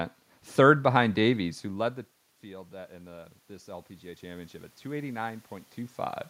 third behind Davies, who led the field that in the this LPGA championship at 289.25.